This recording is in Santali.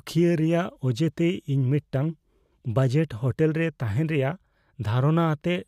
ᱨᱩᱠᱷᱤᱭᱟᱹ ᱨᱮᱭᱟᱜ ᱚᱡᱮᱛᱮ ᱤᱧ ᱢᱤᱫᱴᱟᱝ ᱵᱟᱡᱮᱴ ᱦᱳᱴᱮᱞ ᱨᱮ ᱛᱟᱦᱮᱱ ᱨᱮᱭᱟᱜ ᱫᱷᱟᱨᱚᱱᱟ ᱟᱛᱮ